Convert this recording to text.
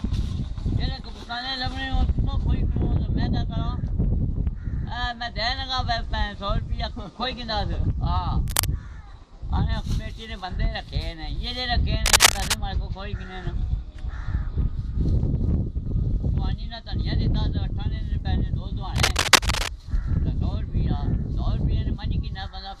मैं क्या सौ रुपया कोई गिना से हाँ कमेटी ने बंदे रखे हैं ये रखे हैं पैसे मारे को कोई गिने ना